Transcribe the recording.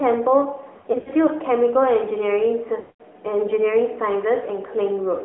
Temple Institute of Chemical and Engineering Engineering Sciences and Klang Road